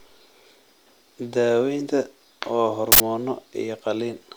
Daawaynta waa hormoono iyo qalliin.